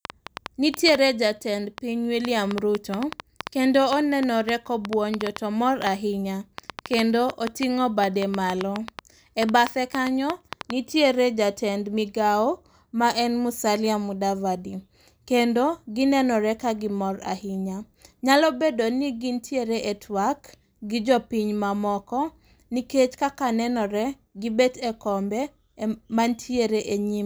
Nitiere jatend piny William Ruto, kendo onenore kobuonjo to mor ahinya, kendo oting'o bade malo. E bathe kanyo, nitiere jatend migao ma en Musalia Mudavadi, kendo ginenore ka gimor ahinya. Nyalo bedo ni gintiere e twak, gi jopiny mamoko, nikech kaka nenore gibet e kombe e manitiere e nyim